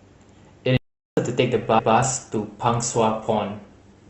it is to take the bus to Pang Sua Pond